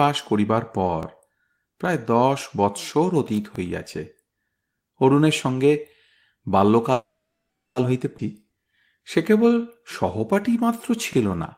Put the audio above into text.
পাশ করিবার পর প্রায় দশ বৎসর অতীত হইয়াছে অরুণের সঙ্গে বাল্যকাল হইতে সে কেবল সহপাঠী মাত্র ছিল না